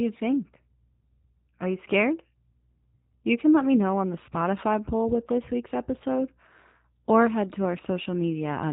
you think? Are you scared? You can let me know on the Spotify poll with this week's episode, or head to our social media on